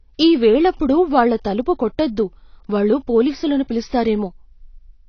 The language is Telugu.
ఈ వేళప్పుడు వాళ్ళ తలుపు కొట్టొద్దు. వాళ్ళు పోలీసులను పిలుస్తారేమో.